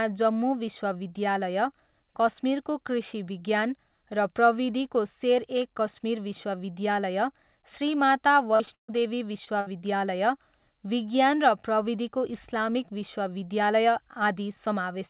जम्मू विश्वविद्यालय, कश्मीरको कृषि विज्ञान र प्रविधिको सेर ए कश्मीर विश्वविद्यालय, श्री माता वैष्णो देवी विश्वविद्यालय, विज्ञान र प्रविधिको इस्लामिक विश्वविद्यालय, आदि समावेश